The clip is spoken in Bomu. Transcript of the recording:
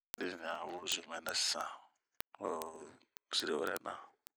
Din ɲan a wozomɛ nɛ san siri'urɛ na.